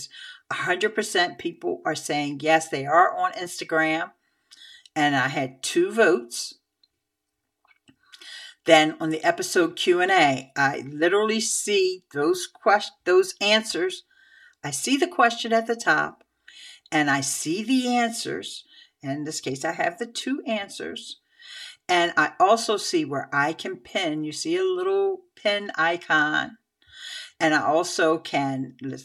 100% people are saying yes, they are on Instagram. And I had two votes then on the episode Q&A, I literally see those quest- those answers. I see the question at the top and I see the answers. in this case, I have the two answers. And I also see where I can pin. You see a little pin icon. And I also can, let's